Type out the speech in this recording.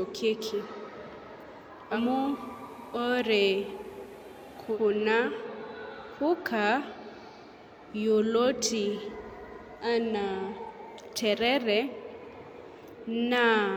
,amu ore kuna puka yioloti anaa terere naa